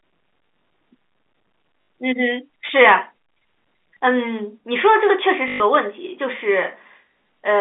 嗯哼，是呀，嗯，你说的这个确实个问题，就是